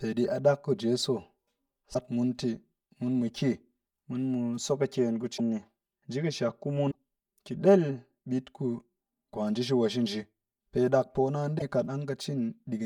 Peɗi a dak ku jeso sat mun te “mun mu ki mu so kakyen nji ƙɨshak ku mun ti ɗel ɓit ku kwa nji shi wa shi nji" pe ɗak poo naan ndee kat ka cin digin